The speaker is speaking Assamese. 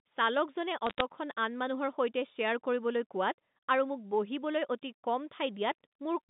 চালকজনে অট'খন আন মানুহৰ সৈতে শ্বেয়াৰ কৰিবলৈ কোৱাত আৰু মোক বহিবলৈ অতি কম ঠাই দিয়াত মোৰ